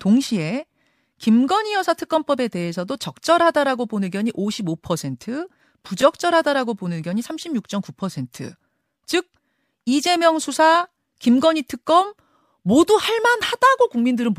동시에 김건희 여사 특검법에 대해서도 적절하다라고 보는 의견이 55%, 부적절하다라고 보는 의견이 36.9%. 즉 이재명 수사, 김건희 특검 모두 할만하다고 국민들은